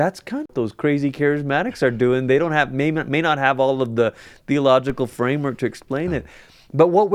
that's kind what those crazy charismatics are doing. They don't have may, may not have all of the theological framework to explain it. But what we're